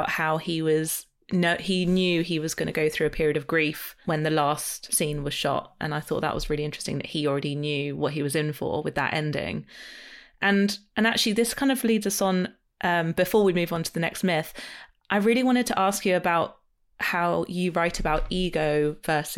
how he was no he knew he was going to go through a period of grief when the last scene was shot and i thought that was really interesting that he already knew what he was in for with that ending and and actually this kind of leads us on um, before we move on to the next myth, I really wanted to ask you about how you write about ego versus